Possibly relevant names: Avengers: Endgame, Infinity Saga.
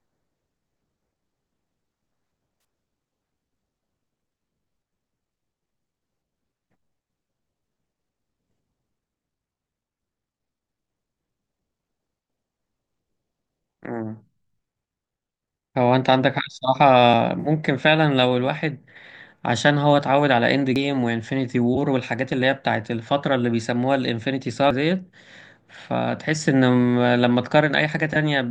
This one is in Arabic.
مم. هو انت عندك حق الصراحة ممكن فعلا لو الواحد عشان هو اتعود على اند جيم وانفينيتي وور والحاجات اللي هي بتاعت الفترة اللي بيسموها الانفينيتي ساجا ديت فتحس ان م- لما تقارن اي حاجة تانية